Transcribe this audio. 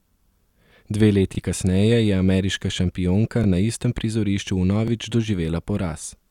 Dve leti kasneje je ameriška šampionka na istem prizorišču vnovič doživela poraz.